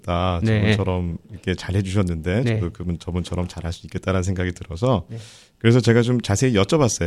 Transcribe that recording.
있겠다. 네. 저분처럼 이렇게 잘해 주셨는데 네. 저도 그분 저분처럼 잘할 수 있겠다라는 생각이 들어서 네. 그래서 제가 좀 자세히 여쭤봤어요.